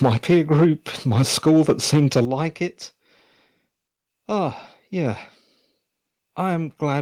my peer group, my school, that seemed to like it. Ah, oh, yeah. I am glad